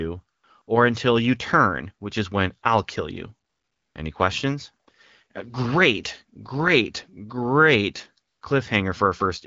you, or until you turn, which is when I'll kill you. Any questions? great, great, great cliffhanger for a first